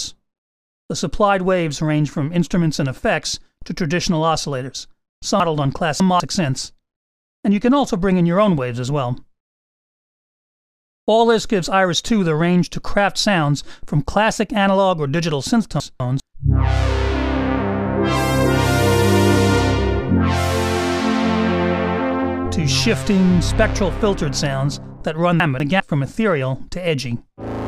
The supplied waves range from instruments and effects to traditional oscillators, some modeled on classic synths. And you can also bring in your own waves as well. All this gives Iris 2 the range to craft sounds from classic analog or digital synth tones to shifting, spectral filtered sounds that run the gamut from ethereal to edgy.